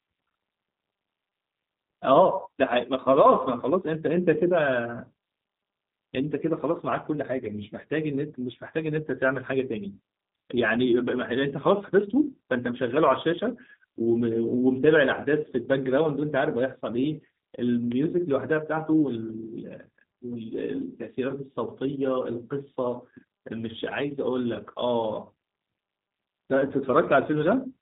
اه ده حقيقي. ما خلاص ما خلاص انت انت كده انت كده خلاص معاك كل حاجه مش محتاج ان انت مش محتاج ان انت تعمل حاجه تاني يعني ب- ب- يعني انت خلاص حفظته فانت مشغله على الشاشه وم- ومتابع الاحداث في الباك جراوند وانت عارف هيحصل ايه الميوزك لوحدها بتاعته وال... والتاثيرات الصوتيه القصه مش عايز اقول لك اه ده انت اتفرجت على الفيلم ده؟